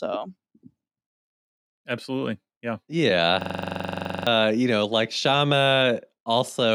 So absolutely. Yeah. Yeah. uh, you know, like Shama also